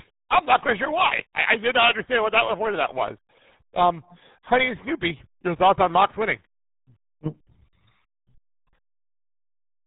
I'm not quite sure why. I, I did not understand what that what point of that was. Um, Honey and Snoopy, your thoughts on Mox winning?